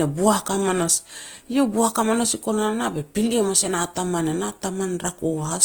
e boak hamanas, iau boak hamas ui konan nah be pili hamas e na taman e nah taman rako